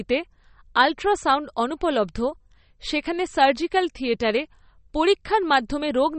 ultrasound অনুপলব্ধ, সেখানে surgical থিয়েটারে পরীক্ষার মাধ্যমে রোগ